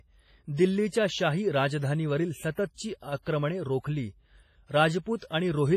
दिल्लीच्या शाही राजधानीवरील सततची आक्रमणे रोखली, राजपुत आणि